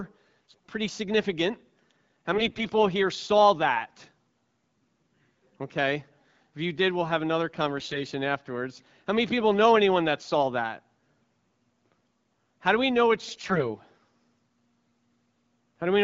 It's pretty significant. How many people here saw that? Okay. If you did, we'll have another conversation afterwards. How many people know anyone that saw that? How do we know it's true? How do we